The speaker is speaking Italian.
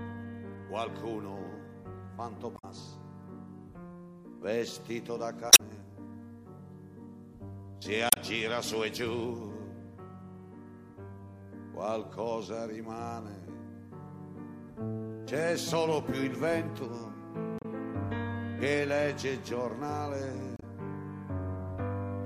Qualcuno fantomas vestito da cane si aggira su e giù qualcosa rimane. C'è solo più il vento che legge il giornale,